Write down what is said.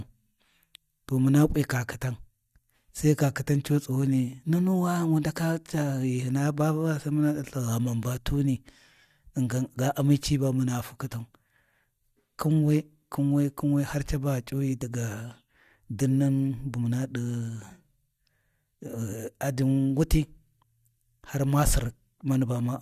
to muna kwi kakhitan sai kakhi tan cuu tsughuni nunuwa wu ndaka ca ghi hi ba Vuwa? Sai muna ɗalthi ghaman ba tuni, ghingin ga ami ci ba muna fakhitau. Khin we khin we khin we, har caba ghi c’uwi daga dinnan bu muna ɗi ajin wuti har masir mani ba ma